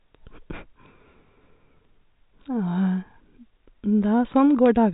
Og da sånn går